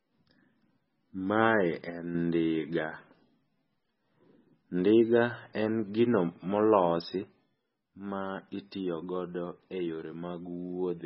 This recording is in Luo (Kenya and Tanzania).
Mae en ndiga. Ndiga en gino molosi ma itiyo godo e yore mag wuodhe